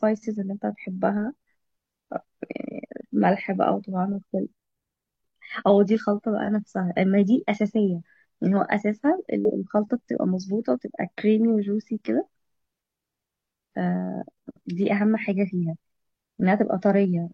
السبايسز اللي انت هتحبها يعني ملح بقى وطبعا وكل او دي الخلطة بقى نفسها اما دي الأساسية يعني هو أساسها ال- الخلطة بتبقى مظبوطة وبتبقى كريمي وجوسي كده آه، دي أهم حاجة فيها إنها تبقى طرية